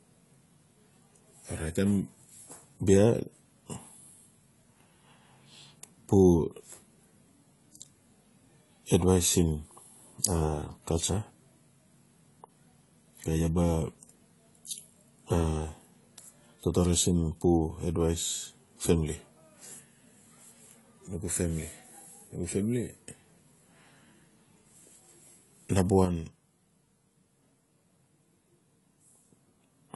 Orait em bia pu advais siin culture. Iaa ba totore siin pu advais famili, nugu famili namba wan-